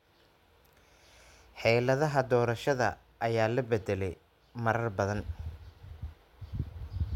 Xeeladaha doorashada ayaa la bedelay marar badan.